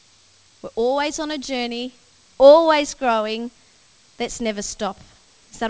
We're always on a journey, always growing. Let's never stop. Is that